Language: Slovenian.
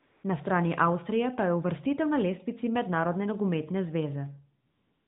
Na strani Avstrije pa je uvrstitev na lestvici Mednarodne nogometne zveze.